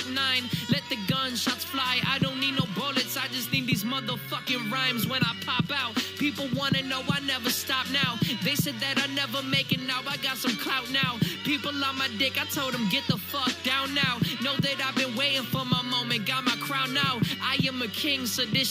9, let the gunshots fly. I don't need no bullets, I just need these motherfucking rhymes when I pop out. People wanna know I never stop now. They said that I never make it now, I got some clout now. People on my dick, I told them get the fuck down now. Know that I've been waiting for my moment, got my crown now. I am a king, so this